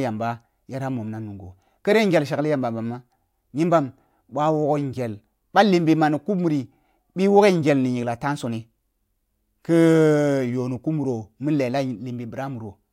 yamba yara mom na nungho kare ngel shagli yamba ba ma nyimabam boh a wagho ngel ba limbi ma ni ku muri bi wog he ngel ni nyingla tah nsone ke yoh ni ku nuro lela limbi bira ah muro